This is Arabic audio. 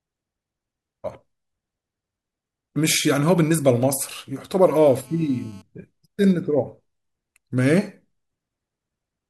آه. مش يعني هو بالنسبة لمصر يعتبر أه في سنة رعب ما إيه